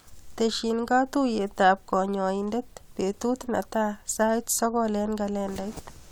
Tesyi katuiyetap kanyaindet betut netai sait sokol eng kalendait.